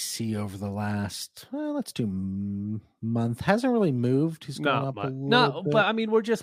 over the last, well, eh, let's do month. Hasn't really moved. He's gone up much. No, bit. but I mean, we're just